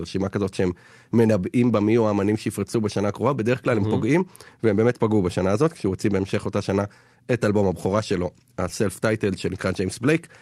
רשימה כזאת שהם מנבאים בה מי הוא האמנים שיפרצו בשנה הקרובה, בדרך כלל הם mm-hmm. פוגעים, והם באמת פגעו בשנה הזאת, כשהוא הוציא בהמשך אותה שנה את אלבום הבכורה שלו, הסלף טייטל שנקרא ג'יימס בלייק,